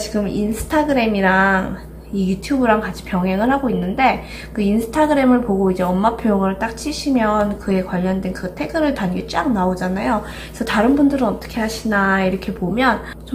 지금 인스타그램이랑 이 유튜브랑 같이 병행을 하고 있는데 그 인스타그램을 보고 이제 엄마표 영을딱 치시면 그에 관련된 그 태그를 단 게 쫙 나오잖아요. 그래서 다른 분들은 어떻게 하시나 이렇게 보면